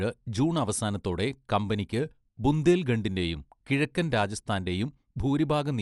June അവസാനത്തോടെ, കമ്പനിക്ക് ബുന്ദേൽഖണ്ഡിന്റെയും കിഴക്കൻ രാജസ്ഥാന്റെയും ഭൂരിഭാഗ